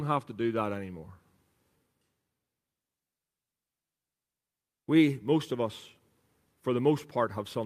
have to do that anymore. We, most of us, for the most part, have